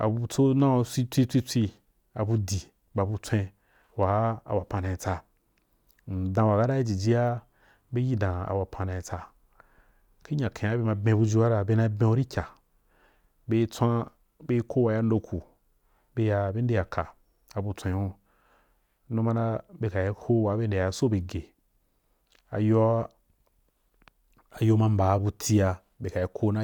a butso nau atswitswi abu di ba bu tswen waa a wapan nai tsa. M dan i wagara i jijia be yinu dam a wapan na tsa ki nyaken be ma ben bujua ra bena ben’u rikya be tswam, be ko wa ya ndou ku be ya be nde ya ka abu tswen hun, numa na be ko waa be nde ya ri so be geh ayoa ma mɓa bu tia be kai ko yo